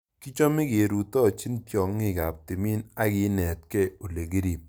Kichame kerutochini tyong'ik ap timin ak kenetkeiy ole kiriptoi